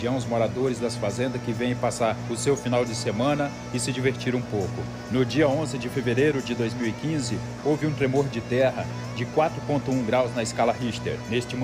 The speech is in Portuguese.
os moradores das fazendas que vêm passar o seu final de semana e se divertir um pouco. No dia 11 de fevereiro de 2015, houve um tremor de terra de 4,1 graus na escala Richter, neste